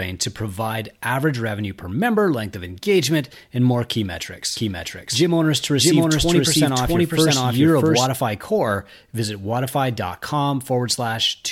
Brain, to provide average revenue per member, length of engagement, and more key metrics. Gym owners to receive 20% off your first year of Wodify Core, visit wodify.com forward slash